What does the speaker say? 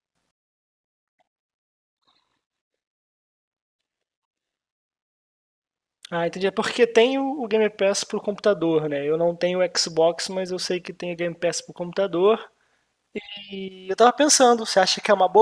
Ah, entendi. É porque tem o, o Game Pass pro computador, né? Eu não tenho Xbox, mas eu sei que tem o Game Pass pro computador. E eu tava pensando, você acha que é uma